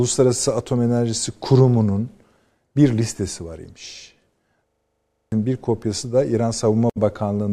Uluslararası Atom Enerjisi Kurumu'nun bir listesi var imiş. bir kopyası da İran Savunma Bakanlığı'nda